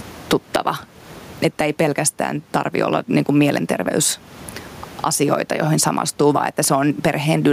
samaistuttava – että ei pelkästään tarvi olla niin kuin mielenterveys asioita, joihin samastuu, vaan että se on perheen